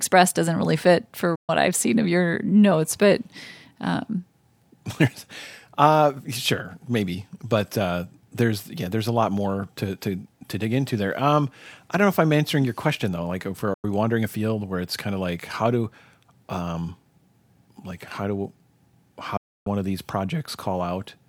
expressed doesn't really fit from what I've seen of your notes, but. Um. uh, sure, maybe. But uh, there's, yeah, there's a lot more to, to, to dig into there. Um, I don't know if I'm answering your question though. Like, for we wandering a field where it's kind of like, how do, um, like, how do, how one of these projects call out?